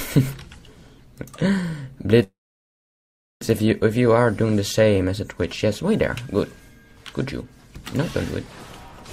Blitz, if you if you are doing the same as a Twitch, yes, wait there. Good. Could you? No, don't do it.